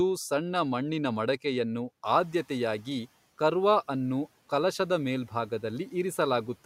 ಸಣ್ಣ ಮಣ್ಣಿನ ಮಡಕೆಯನ್ನು, ಆದ್ಯತೆಯಾಗಿ ಕರ್ವಾ ಅನ್ನು ಕಲಶದ ಮೇಲ್ಭಾಗದಲ್ಲಿ ಇರಿಸಲಾಗುತ್ತದೆ.